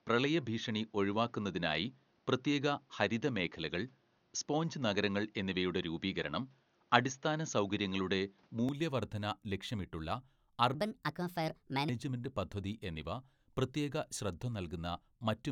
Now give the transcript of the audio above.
പ്രളയഭീഷണി ഒഴിവാക്കുന്നതിനായി പ്രത്യേക ഹരിത മേഖലകൾ, സ്പോഞ്ച് നഗരങ്ങൾ എന്നിവയുടെ രൂപീകരണം, അടിസ്ഥാനസൗകര്യങ്ങളുടെ മൂല്യവർധന ലക്ഷ്യമിട്ടുള്ള, അർബൻ അക്വഫയർ മാനേജ്മെന്റ് പദ്ധതി എന്നിവ പ്രത്യേക ശ്രദ്ധ നൽകുന്ന മറ്റു